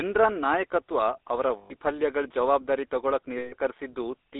Enron ನಾಯಕತ್ವ ಅವ್ರ ವೈಫಲ್ಯಗಳ್ ಜವಾಬ್ದಾರಿ ತಗೊಳಕ್ ನಿರಾಕರ್ಸಿದ್ದು